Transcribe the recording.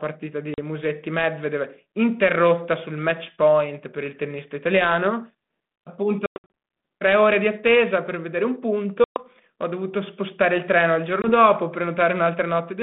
partita di Musetti-Medvedev, interrotta sul match point per il tennista italiano. Appunto, tre ore di attesa per vedere un punto. Ho dovuto spostare il treno al giorno dopo, prenotare un'altra notte di